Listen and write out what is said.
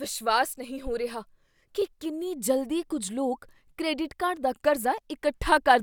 ਵਿਸ਼ਵਾਸ ਨਹੀਂ ਹੋ ਰਿਹਾ ਕੀ ਕਿੰਨੀ ਜਲਦੀ ਕੁੱਝ ਲੋਕ ਕ੍ਰੈਡਿਟ ਕਾਰਡ ਦਾ ਕਰਜ਼ਾ ਇਕੱਠਾ ਕਰਦੇ